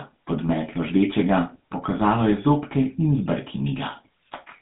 pod metlo ždečega, pokazalo je zobke in z brki miga.